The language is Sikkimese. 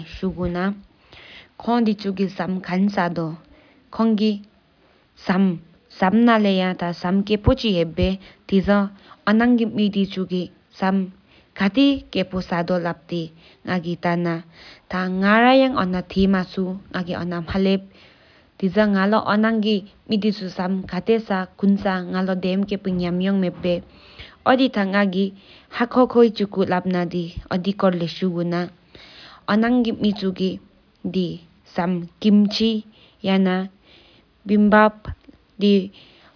ཁོའི་ས་ཏྲུ་ཁ་ཐོག་ང་བསམ་གླེང་ཤིག་ཡིན་ཙ་དང་ཁང་གསེས་ཧ་མོ། ས་མ་ན་ལས་ཡང་ས་མ་ཀི་ཕིན་ཙི་ཆིཀ་ཡང་བཙམ་པའོ། ཐི་ཅར་ང་ཨོ་ནང་ཁ་གསིད་ཙེ་སྟེ་རབ་སྒྲོལ་ང་ཡོད༠འོ་ས་མ་རང་གསར་ཡག་ཀྲུངས་བཟ་ང་ཨོ་སར་གསེས་ཡང་སྟུང། ཁྲེ་ཐང་ང་དི་ཛང་ཡེ་དི་ཧ་མོ་ཞབ་ལང་བསི་མེ་ང་ན་ཡོད་ཀྲབ། ཨོ་དི་ཐང་ང་ཕ་ལར་གསེས་ཧབ་ཤོལ་ཤུང་ན་ཨོ་ནང་ཁ་གསིད་ཙེ་སྟེ་རབ་སྒྲོལ་བོ་མ་རང་གསར་ཡག་བར་མ་འོ་བསྒྲུབ་སེ་གསགས། ཨོ་ཨོ་ན་ལས་ང་ཅ་རཀ་ལ་མས་ཡུན་ད་བག་རེ་ཁོང་སྟིངས་རའོ་ཞེ་པར་དང་རང་མ་ཌྷ་ཤོར་ན་འོ་བསི་ཛླ་ཡ་དབང་སྒྲོལ་ཝ་ཡའི་ཤམ་རའོ་བཙམ།